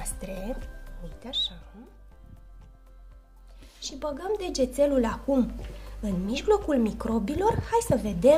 noastre, uite așa, și băgăm degețelul acum în mijlocul microbilor, hai să vedem